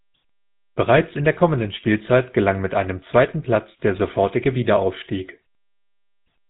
Bereits in der kommenden Spielzeit gelang mit einem zweiten Platz der sofortige Wiederaufstieg.